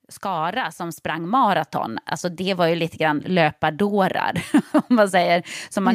Skara som sprang maraton, alltså det var ju lite grann löpardårar, om man säger, som man